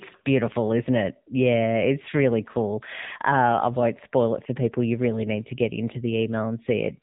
It's beautiful, isn't it? Yeah, it's really cool. Uh, I won't spoil it for people. You really need to get into the email and see it.